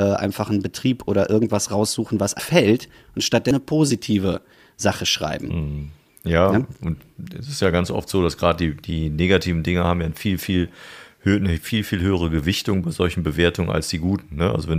äh, einfach einen Betrieb oder irgendwas raussuchen, was gefällt und stattdessen eine positive Sache schreiben. Hm. Ja, ja? und es ist ja ganz oft so, dass gerade die, die negativen Dinge haben ja ein viel, viel eine viel, viel höhere Gewichtung bei solchen Bewertungen als die guten. Ne? Also wenn